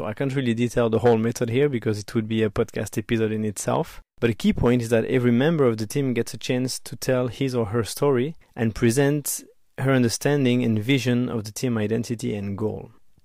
I can't really detail the whole method here because it would be a podcast episode in itself. But a key point is that every member of the team gets a chance to tell his or her story and present her understanding and vision of the team identity and goal